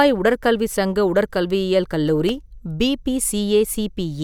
உடற்கல்வி சங்க உடற்கல்வியியல் கல்லூரி (பிபிசிஏசிபிஇ).